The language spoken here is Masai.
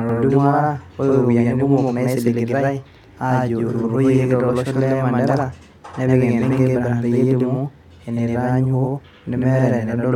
enetolimutuo ARA, Ore iropiyiani kumok naaisiligitay aajo etupuroyoki to loshoo le Mandera nepiki ebenki e ibrahim peyie elimu eneitayunye hoo nemeeta enaitodolu